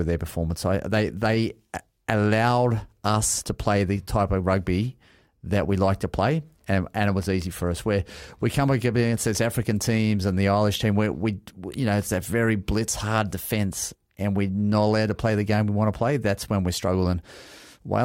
with their performance. I, they they allowed us to play the type of rugby that we like to play. And, and it was easy for us. Where we come against those African teams and the Irish team, where we, you know, it's that very blitz hard defence, and we're not allowed to play the game we want to play, that's when we're struggling. Wales